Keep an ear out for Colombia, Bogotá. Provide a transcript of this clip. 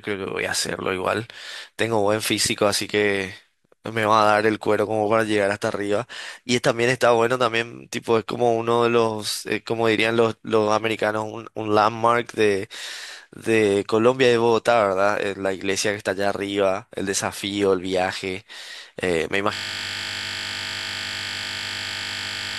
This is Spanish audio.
creo que voy a hacerlo igual. Tengo buen físico, así que me va a dar el cuero como para llegar hasta arriba. Y es- también está bueno, también tipo es como uno de los, eh, como dirían los, los americanos, un, un landmark de, de Colombia y de Bogotá, ¿verdad? Eh, La iglesia que está allá arriba, el desafío, el viaje. Eh, me imagino